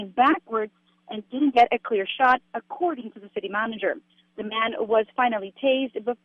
backwards and didn't get a clear shot, according to the city manager. The man was finally tased